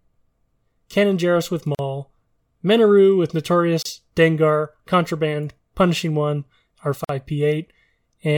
Kanan Jarrus with Maul, Manaroo with Notorious, Dengar, Contraband, Punishing One, R5P8,